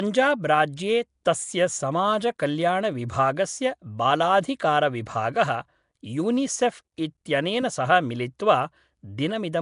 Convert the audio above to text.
पञ्जाबराज्ये तस्य समाजकल्याणविभागस्य बालाधिकारविभागः, यूनिसेफ़् इत्यनेन सह मिलित्वा दिनमिदम्